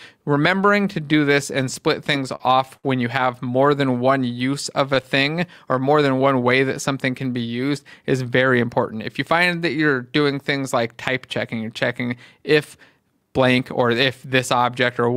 remembering to do this and split things off when you have more than one use of a thing or more than one way that something can be used is very important if you find that you're doing things like type checking you're checking if blank or if this object or